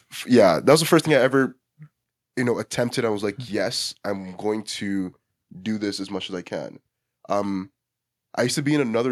yeah, that was the first thing I ever you know, attempted. I was like, yes, I'm going to do this as much as I can. Um, I used to be in another